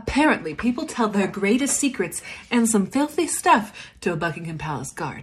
Apparently, people tell their greatest secrets and some filthy stuff to a Buckingham Palace guard.